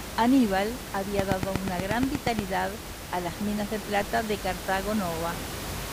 Aníbal había dado una gran vitalidad a las minas de plata de Carthago Nova.